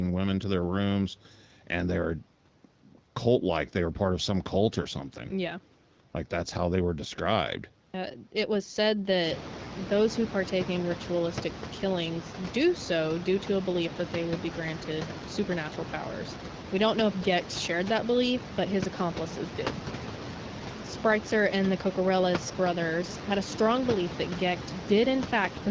women to their rooms, and they were cult like. They were part of some cult or something. Yeah, like that's how they were described. Uh, it was said that those who partake in ritualistic killings do so due to a belief that they will be granted supernatural powers. We don't know if Gecht shared that belief, but his accomplices did. Spreitzer and the Kokoraleis brothers had a strong belief that Gecht did, in fact,